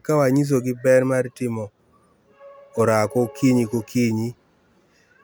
ka wanyisogi ber mar timo orako okinyi kokinyi